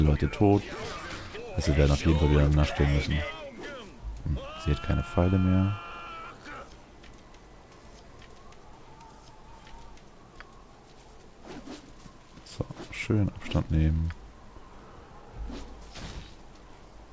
Leute tot. Also werden auf jeden Fall wieder nachstehen müssen. Hm. Sie hat keine Pfeile mehr. So, schön Abstand nehmen.